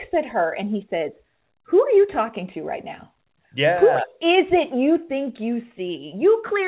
at her and he says, Who are you talking to right now? Yeah. Who is it you think you see? You